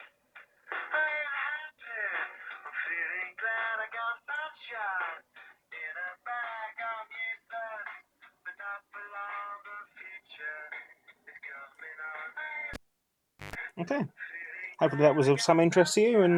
Okay. Hopefully that was of some interest to you, and